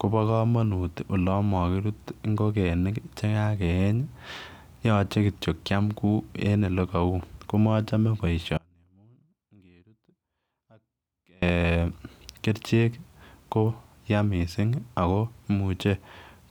Koba kamanut olon makirut ingokenik icheken chekakeyeny yache kityo Kiam Ku choton en yelekau ako machame keyeshob kerchek ko ya mising ako muche